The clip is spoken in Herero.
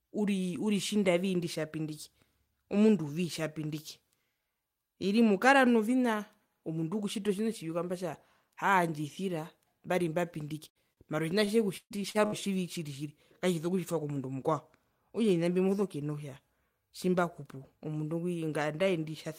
uri uritjindavii indi tjapindike omundu vii tjapindike oiri imwe ukara novina omundu ukutjita otjina otjivi tjamba atja aahaa ndjiisira mbari ambapindike mara otjina tjekutjiti tjari otjivi tjiri tjiri katjiso kutjitwa komundu omukwao okutja ovina mbio moso kutjiwa kutja tjimbakupu omundu ngwi andae indi